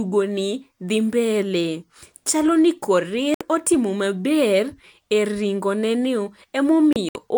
tugoni dhi mbele, chalo ni Korir otimo maber e ringone ni emomiyo